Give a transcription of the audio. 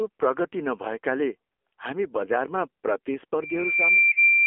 प्रगति नभएकाले हामी बजारमा प्रतिस्पर्धीहरूसामु